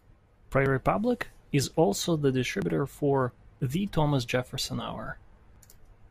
Prairie Public is also the distributor for "The Thomas Jefferson Hour".